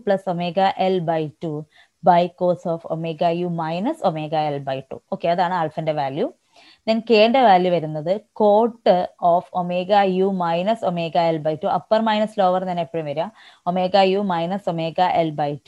plus omega L by two by cos of omega U minus omega L by two okay അതാണ് ആൽഫന്റെ value then കെന്റെ value വരുന്നത് cot of omega U minus omega L by to upper minus lower തന്നെ എപ്പോഴും വരിക omega U minus omega L by